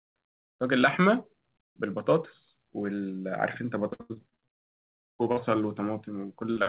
طاجن لحمه بالبطاطس وال عارف انت بطاطس وبصل وطماطم وكل